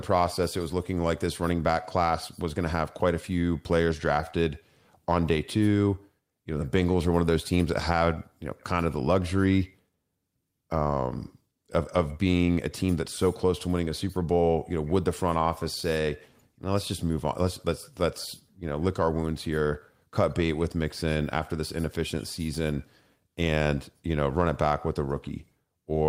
process it was looking like this running back class was going to have quite a few players drafted on day two. You know the Bengals are one of those teams that had you know kind of the luxury um, of of being a team that's so close to winning a Super Bowl. You know would the front office say? Now let's just move on. Let's let's let's you know lick our wounds here, cut bait with Mixon after this inefficient season, and you know run it back with a rookie